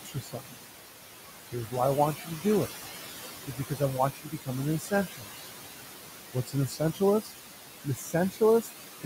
exercise. Here's why I want you to do it is because I want you to become an essentialist. What's an essentialist? An essentialist is